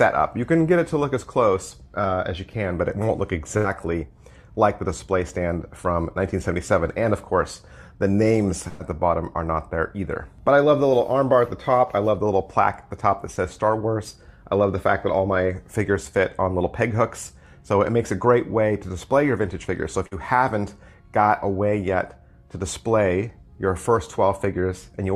setup. You can get it to look as close uh, as you can, but it won't look exactly like the display stand from 1977. And of course, the names at the bottom are not there either. But I love the little armbar at the top. I love the little plaque at the top that says Star Wars. I love the fact that all my figures fit on little peg hooks. So it makes a great way to display your vintage figures. So if you haven't got a way yet to display your first 12 figures and you